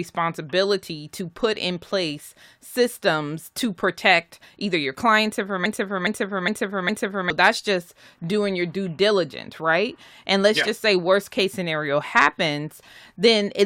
responsibility to put in place systems to protect either your client's information that's just doing your due diligence, right? And let's yeah. just say worst case scenario happens then at